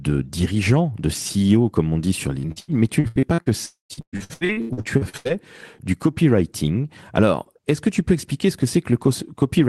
de dirigeant, de CEO, comme on dit sur LinkedIn, mais tu ne fais pas que ça aussi. Tu fais ou tu as fait du copywriting. Alors, est-ce que tu peux expliquer ce que c'est que le copywriting,